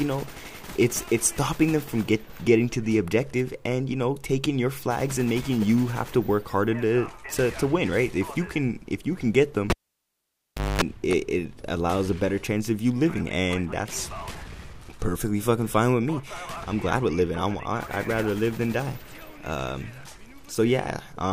you know, it's it's stopping them from get getting to the objective and you know taking your flags and making you have to work harder to, to, to win right if you can if you can get them it, it allows a better chance of you living and that's perfectly fucking fine with me. I'm glad with living. I'm, I'd rather live than die. Um, so yeah,